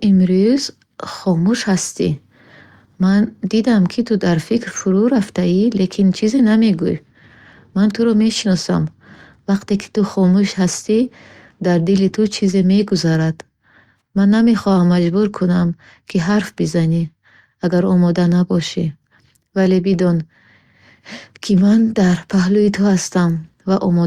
имрӯз хомӯш ҳастӣ. Ман дидaм, ки ту дар фикр фурӯ рафтаӣ, лекин чизе намегӯӣ. Ман туро мешиносам. Вақте ки ту хомӯш ҳастӣ, дар дили ту чизе мегузарад. Ман намехоҳам маҷбур кунам, ки ҳарф бизанӣ, агар омода набошӣ. Вале бидон, ки ман дар паҳлуи ту ҳастам ва